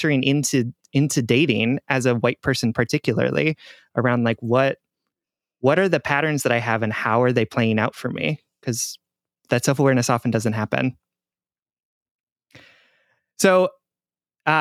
entering into into dating as a white person, particularly around like what what are the patterns that I have and how are they playing out for me? Because that self awareness often doesn't happen. So uh,